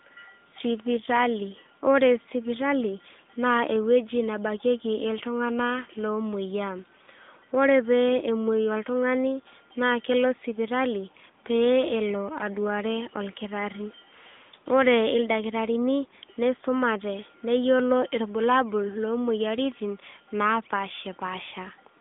Sipitali, ore sipitali naa ewueji nabakieki iltung'anak lomwoiyaa. Ore pee emwoi oltung'ani naa kelo sipitali pee elo aduare olkitari. Ore ilkitarini, neisumate, neyiolo ilbulabul loo imoyiaritin napaashipaasha.